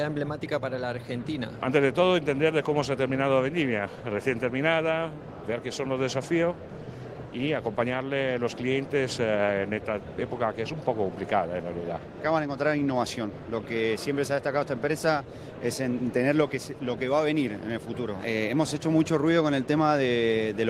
emblemática para la Argentina. Antes de todo, entender de cómo se ha terminado la vendimia, recién terminada, ver qué son los desafíos y acompañarle a los clientes eh, en esta época que es un poco complicada en realidad. Acaban de encontrar innovación. Lo que siempre se ha destacado esta empresa es en tener lo que, lo que va a venir en el futuro. Eh, hemos hecho mucho ruido con el tema de, los